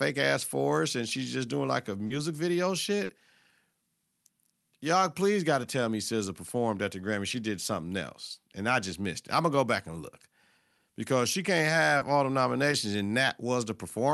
fake ass forest, and she's just doing like a music video shit Y'all please got to tell me SZA performed at the Grammy. She did something else, and I just missed it. I'm gonna go back and look because she can't have all the nominations, and that was the